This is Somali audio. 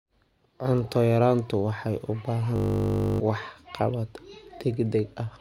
Cunto yaraantu waxay u baahan waxqabad degdeg ah.